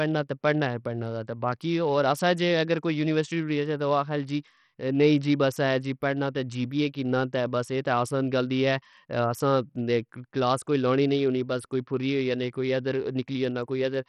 پڑنا ,اہہ تہ پڑنا تہ دا باقی ہور اسا جے یونیورسٹی ٹری گچھہ جی او آکھہ جی نئی جی بس پڑنا تہ جی پی اے کنا تہ اے بس آسا گل دی ا, ہہ اسا کلاس کوئی لانی نی ہونی بس کوئی پھری ہوئی جانے کوئی نکلی جانا کوئی ایدر